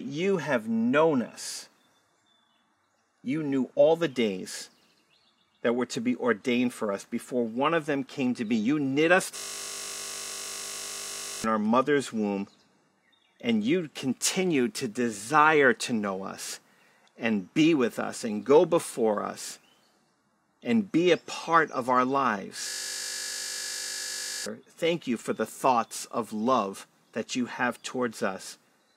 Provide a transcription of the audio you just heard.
you have known us. You knew all the days that were to be ordained for us before one of them came to be. You knit us in our mother's womb, and you continue to desire to know us and be with us and go before us and be a part of our lives. Thank you for the thoughts of love that you have towards us.